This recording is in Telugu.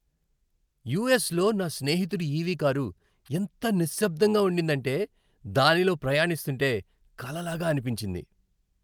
యూఎస్లో నా స్నేహితుడి ఈవీ కారు ఎంత నిశ్శబ్దంగా ఉండిందంటే దానిలో ప్రయాణిస్తుంటే కలలాగా అనిపించింది.